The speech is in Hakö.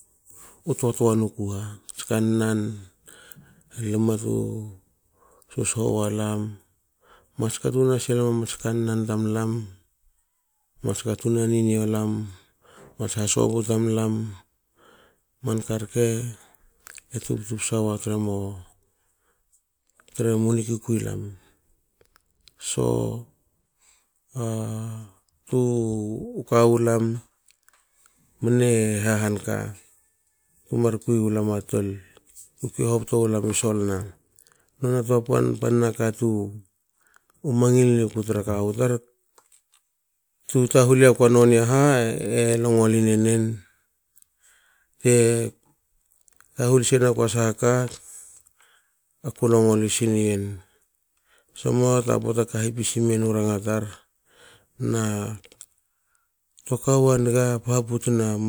U totua noku mats kannan leme tu susoho walam mats katu nas ilam mats kannan tamlam mats katu nanioilam. mats hasobu tamlam manka reke e tubutu psa tremo tremo nikukui lam so a tu kawu lam mene ha hanka ra tu mar kui wulam tumar kui wulam atol tu kui hoboto mulam i losolna. Nona ka kapan a panna ka tu mangil miaku tra kawu tar tu tahul mi aku a ha e longoli enen te tahul senin aku aka. aku longoli si nien. So moata pota ka hipisi miyen u ranga tar na toa kawu anga hap haputna